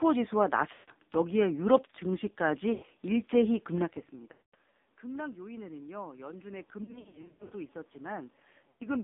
푸어 지수와 나스닥, 여기에 유럽 증시까지 일제히 급락했습니다. 급락 요인에는요, 연준의 금리 인상도 있었지만 지금